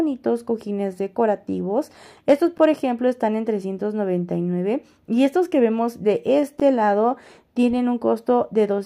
bonitos cojines decorativos. Estos por ejemplo están en 399 y estos que vemos de este lado tienen un costo de